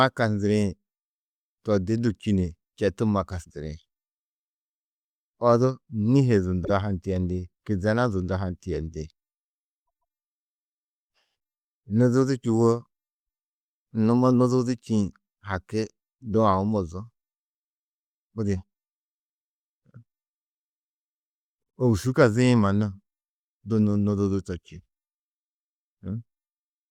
ma kasndirĩ to du čî ni četu ma kastiri. Odu nîhe zunda ha ni tiyendi kizena zunda ha ni tiyendi. Nuududu čûo, numo nuududu čîĩ haki du aũ mozú, budi. Ôwusu kaziĩ mannu du nuududu to čî ũ.